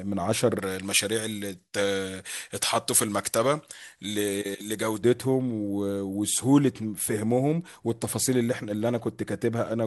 من عشر المشاريع اللي ات- اتحطوا في المكتبة ل- لجودتهم و- وسهولة فهمهم والتفاصيل اللي احنا اللي انا كنت كاتبها انا